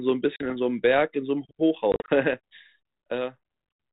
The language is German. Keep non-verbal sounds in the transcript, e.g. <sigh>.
so ein bisschen in so einem Berg, in so einem Hochhaus. <laughs>